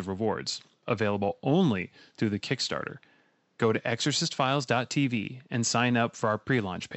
rewards available only through the Kickstarter. Go to exorcistfiles.tv and sign up for our pre launch